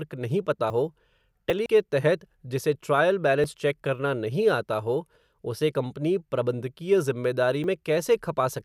नहीं पता हो, टेली के तहत, जिसे ट्रायल बैलेंस चेक करना नहीं आता हो, उसे कम्पनी प्रबंधकीय ज़िम्मेदारी में कैसे खपा